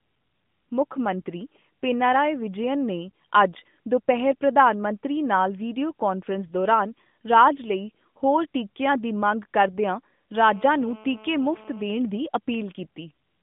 ਮੁੱਖ ਮੰਤਰੀ ਪਿਨਾਰਯੀ ਵਿਜੈਯਨ ਨੇ ਅੱਜ ਦੁਪਹਿਰ ਪ੍ਰਧਾਨ ਮੰਤਰੀ ਨਾਲ ਵੀਡੀਓ ਕਾਨਫ਼ਰੰਸ ਦੌਰਾਨ ਰਾਜ ਲਈ ਹੋਰ ਟੀਕੀਆਂ ਦੀ ਮੰਗ ਕਰਦੀਆਂ ਰਾਜਾਂ ਨੂੰ ਟੀਕੇ ਮੁਫਤ ਦੇਣ ਦੀ ਅਪੀਲ ਕੀਤੀ।